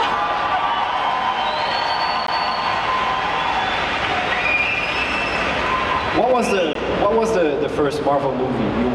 What was the what was the, the first Marvel movie you